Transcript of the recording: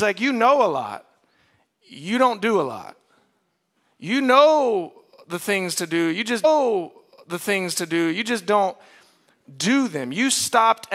like you know a lot, you don't do a lot. You know the things to do, you just don't do them. You stopped